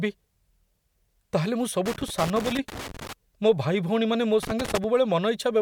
ତା'ହେଲେ ମୁଁ ସବୁଠୁ ସାନ ବୋଲି ମୋ' ଭାଇଭଉଣୀମାନେ ମୋ' ସାଙ୍ଗେ ସବୁବେଳେ ମନ ଇଚ୍ଛା